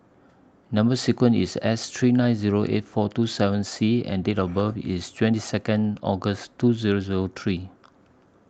Number sequence IS S three nine Zero eight four two seven C and Date of birth IS twenty Second August two Zero Zero three